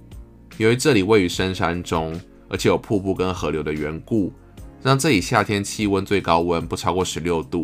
由于这里位于深山中，而且有瀑布跟河流的缘故，让这里夏天气温最高温不超过十六度，